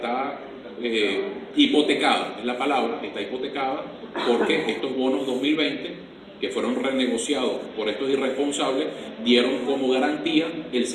está eh, hipotecada, es la palabra, está hipotecada porque estos bonos 2020 que fueron renegociados por estos irresponsables, dieron como garantía el